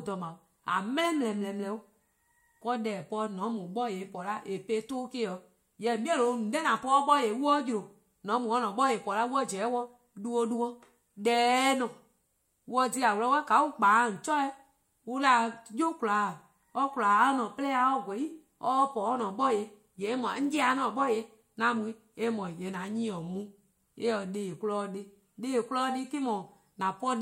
:dha 'o :a dele: :delee: 'o. Deh :eh po-a :mor :on mu 'de 'bor-yor-eh po 'da :eh po-eh ton eh-: 'o. Jorwor: :on 'bei' :on 'da :an po 'de 'bor-yor-eh: :mor on 'yle, :mor :on mu 'de :an-a' 'bor-yor-eh: po 'da :mor 'on pobo 'de duo duo deh se 'de :ne, on :dhe-dih :ka on kpa-a 'de :on 'chore, on 'da 'yu :korn or-a' 'plea or :gweh-a 'i, or :po-a 'de or-a'a: 'bor-yor-eh:, :yee' eh :mor 'on 'ye-a 'an 'bor-yor-eh:, 'an mu-', eh :mor :yee' :an-a' 'nyne-a mu. Eh :se deh+ :en kpon-a dih-a deh. Deh+ :en kpon-dih deh me-: 'du :an po :on